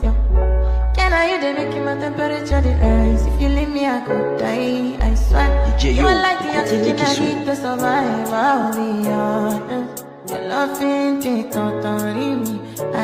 Yeah. Can I you they making my temperature rise? If you leave me, I could die. I swear. DJ, you are like the oxygen I need to survive. I'll be honest. Your love ain't it not me.